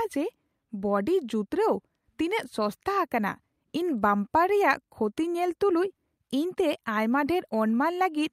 ᱡᱮ ᱵᱚᱰᱤ ᱡᱩᱛᱨᱟᱹᱣ ᱛᱤᱱᱟᱹᱜ ᱥᱚᱥᱛᱟ ᱟᱠᱟᱱᱟ ! ᱤᱧ ᱵᱟᱢᱯᱟᱨ ᱨᱮᱭᱟᱜ ᱠᱷᱚᱛᱤ ᱧᱮᱞ ᱛᱩᱞᱩᱡ ᱤᱧᱛᱮ ᱟᱭᱢᱟ ᱰᱷᱮᱨ ᱚᱱᱢᱟᱱ ᱞᱟᱹᱜᱤᱫ